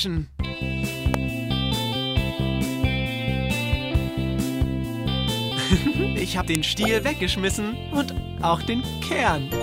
Ich habe den Stiel weggeschmissen und auch den Kern.